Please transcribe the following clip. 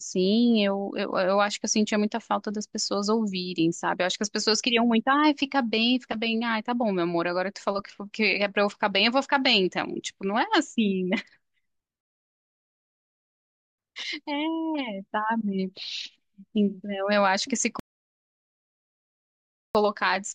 assim, eu, eu, eu acho que eu sentia muita falta das pessoas ouvirem, sabe? Eu acho que as pessoas queriam muito, ai, fica bem, fica bem, ai, tá bom, meu amor, agora tu falou que, fo- que é pra eu ficar bem, eu vou ficar bem, então. Tipo, não é assim, né? É, sabe? Então, eu acho que se colocar à